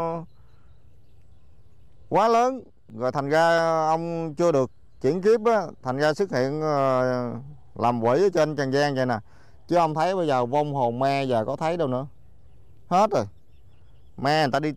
quá lớn rồi thành ra ông chưa được chuyển kiếp á, thành ra xuất hiện ờ, làm quỷ ở trên trần gian vậy nè chứ ông thấy bây giờ vong hồn me giờ có thấy đâu nữa hết rồi me người ta đi